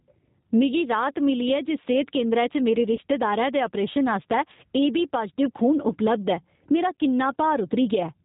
मिगी राह्त मिली ऐ जे सेह्त केंदरै च मेरे रिश्तेदारै दे आपरेशन आस्तै ए बी पाजटिव खून उपलब्ध ऐ। मेरा किन्ना भार उतरी गेआ ऐ।